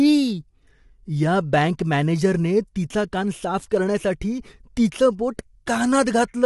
शी. या बँक मॅनेजरने तिचा कान साफ करण्यासाठी तिचं बोट कानात घातलं.